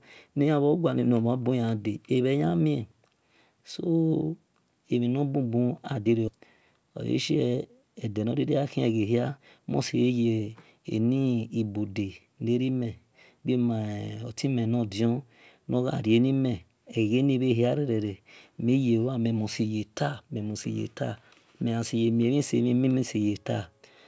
nor bhe guale noryan bui an de ebhe yan mie so emhi nor bubu aidirio oleshie eghe nor ghiri kihin eghehia monseye yere ibudenerime bhi otime nor dion nor gha rie nime eghe hia rere mi yelua mel ghaseyeta mel seyeta